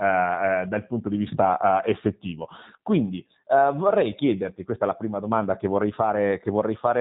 eh, dal punto di vista eh, effettivo. Quindi eh, vorrei chiederti, questa è la prima domanda che vorrei fare, che vorrei fare